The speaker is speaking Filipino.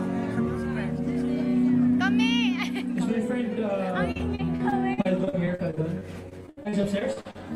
Ay, he's upstairs?